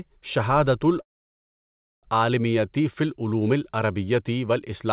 شہادةُ العَالِمِیَّۃِ فِی العُلُومِ العَرَبِیَّۃِ والاِسلامِیَّۃِ